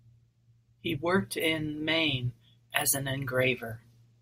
He worked in Maine as an engraver.